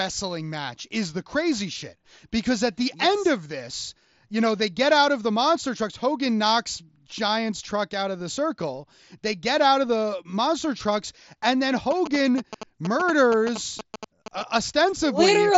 wrestling match is the crazy shit. Because at the yes. end of this, you know, they get out of the monster trucks. Hogan knocks Giant's truck out of the circle. They get out of the monster trucks, and then Hogan murders. Uh, ostensibly literally